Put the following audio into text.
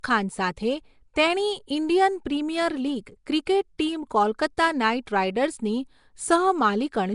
ખાન સાથે, તેણી Indian Premier League cricket team Kolkata Knight રાઇડર્સની સહ માલિકણ